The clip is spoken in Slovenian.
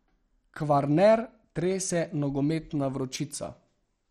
Kvarner trese nogometna vročica.